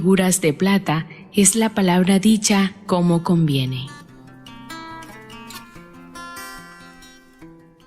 figuras de plata es la palabra dicha como conviene.